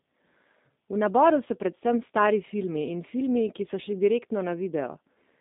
V naboru so predvsem stari filmi in filmi, ki so šli direktno na video,